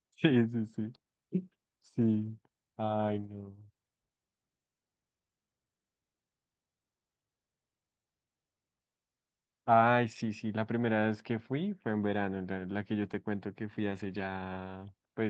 sí, sí, sí. Sí. Ay, no. Ay, sí, sí. La primera vez que fui fue en verano, la, la que yo te cuento que fui hace ya,